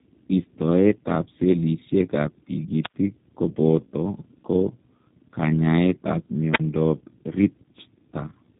Istoet ap selisek ap tigitik kopotoo ko kanyaet ap miondoop Richter